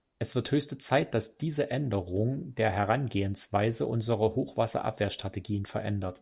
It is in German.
Es wird höchste Zeit, dass diese Änderung der Herangehensweise unsere Hochwasserabwehrstrategien verändert.